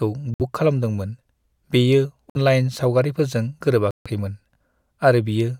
book खालामदोंमोन, बियो online सावगारिफोरजों गोरोबाखैमोन, आरो बियो